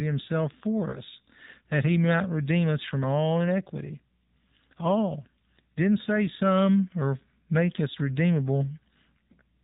himself for us, that he might redeem us from all inequity. All. Didn't say some or make us redeemable.